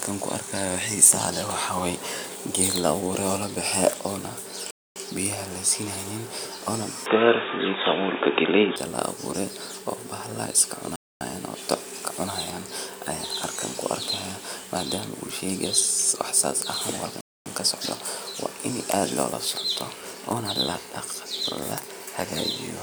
waa qaro qaraahasoo waxaa loo beera dhul aad iyo aad ufican caradiisa nah ay fican tahay carra qoyaan leh waxaa nah waxaan loga helaa dhulkaasi jubooyinka hoose ama shabeelada iyo